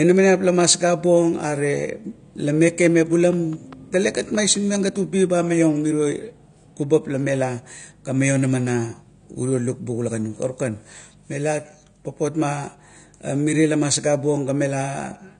inamaniap la masagabuong are mekeme bulam talegat osingmeng ubi ba maiong mirio kubap la mela maionama na lukbuk ula ganu, karukan mela papot ma mirie la masagabuong mela